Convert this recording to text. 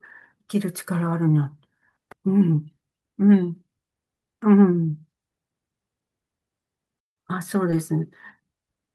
生きる力あるな。うん、うん、うん。あ、そうですね。